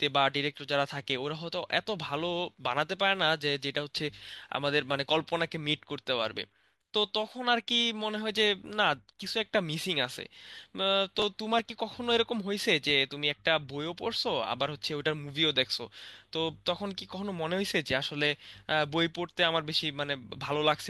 বা ডিরেক্টর যারা থাকে ওরা হয়তো এত ভালো বানাতে পারে না যে যেটা হচ্ছে আমাদের মানে কল্পনাকে মিট করতে পারবে তো তখন আর কি মনে হয় যে না কিছু একটা মিসিং আছে আহ, তো তোমার কি কখনো এরকম হয়েছে যে তুমি একটা বইও পড়ছো আবার হচ্ছে ওটার মুভিও দেখছো তো তখন কি কখনো মনে হয়েছে যে আসলে আহ, বই পড়তে আমার বেশি মানে ভালো লাগছে